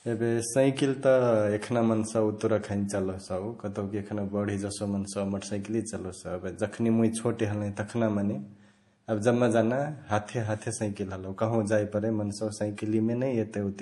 एबे सैकिली त एखना मन्सवा उतुरा क हैने चलोसउ कतौकी एखना बढी जसो मन्सवा मटरसैकिलिए चलोसउ । एबे जखनी मुइ छोटे हलही तखना मने एबे जम्मा जना हाथे हाथे सैकिली हलौ कहवा जाइ परै मनसवा सैकिलिए मा नै एते ओते